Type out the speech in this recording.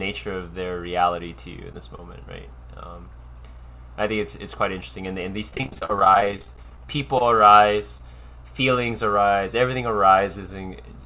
nature of their reality to you in this moment, right? Um, I think it's it's quite interesting, and, and these things arise, people arise, feelings arise, everything arises, and